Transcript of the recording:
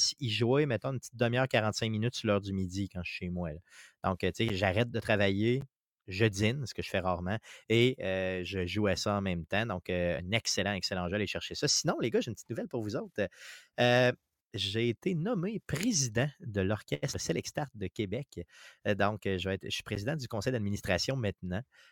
y jouer, mettons, une petite demi-heure, 45 minutes l'heure du midi quand je suis chez moi. Donc, tu sais, j'arrête de travailler, je dîne, ce que je fais rarement, et je joue à ça en même temps. Donc, un excellent, excellent jeu, allez chercher ça. Sinon, les gars, j'ai une petite nouvelle pour vous autres. j'ai été nommé président de l'orchestre Select Start de Québec. Donc, je suis président du conseil d'administration maintenant.